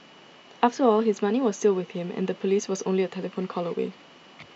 after all his money was still with him and the police was only a telephone call away